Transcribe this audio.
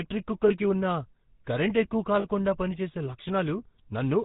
electric కుక్కర్కి ఉన్న current ఎక్కువ కాలకుండా పనిచేసే లక్షణాలు నన్ను